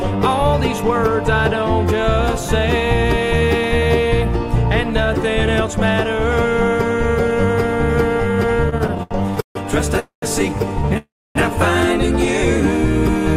seek and I find in you